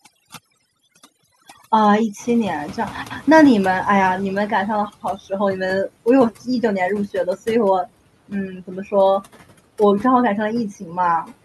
啊，一七年这样，那你们，哎呀，你们赶上了好时候。你们，因为我是一九年入学的，所以我，嗯，怎么说，我正好赶上了疫情嘛，